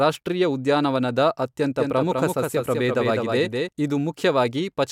ರಾಷ್ಟ್ರೀಯ ಉದ್ಯಾನವನದ ಅತ್ಯಂತ ಪ್ರಮುಖ ಸಸ್ಯಪ್ರಭೇದವಾಗಿದೆ, ಇದು ಮುಖ್ಯವಾಗಿ